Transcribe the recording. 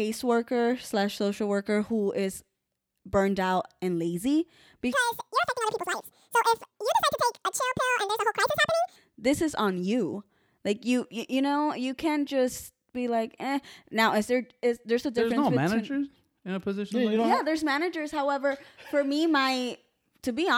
caseworker slash social worker who is burned out and lazy because you're affecting other people's lives. So if you decide to take a chill pill and there's a whole crisis happening, this is on you. Like you, you, you know, you can't just be like, eh. Now, is there is there's a difference? There's no between, managers in a position. Yeah, like yeah there's managers. However, for me, my to be